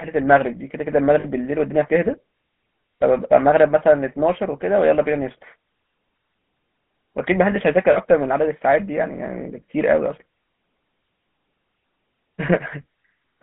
حته المغرب دي كده كده المغرب بالليل والدنيا بتهدى فببقى المغرب مثلا 12 وكده ويلا بينا نفتح واكيد محدش هيذاكر اكتر من عدد الساعات دي يعني يعني ده كتير قوي اصلا